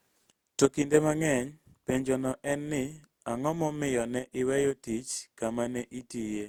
To kinde mang'eny, penjono en ni; Ang'o momiyo ne iweyo tich kama ne itiye?